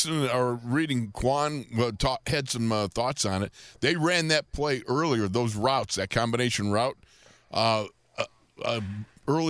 listening or reading Kwon had some uh, thoughts on it they ran that play earlier those routes that combination route uh, uh, uh earlier